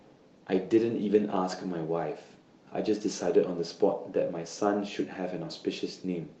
I didn't even ask my wife I just decided on the spot that my son should have an auspicious name